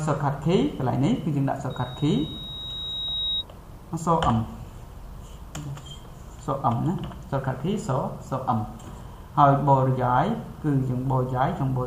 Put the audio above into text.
shortcut key កន្លែងនេះគឺយើងដាក់ shortcut key អសអមសអមណា shortcut key សសអមហើយបរិយាយគឺយើងបរិយាយចង់បរ